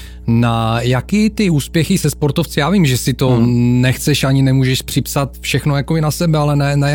Na jaký ty úspěchy se sportovci, já vím, že si to hmm. nechceš ani nemůžeš připsat všechno jako na sebe, ale na, na